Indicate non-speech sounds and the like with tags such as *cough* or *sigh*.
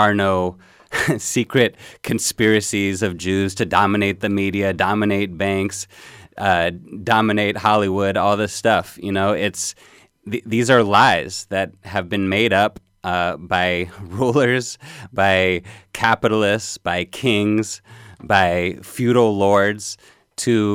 are no *laughs* secret conspiracies of Jews to dominate the media, dominate banks, uh, dominate Hollywood, all this stuff. You know, it's th- these are lies that have been made up uh, by *laughs* rulers, by capitalists, by kings, by feudal lords to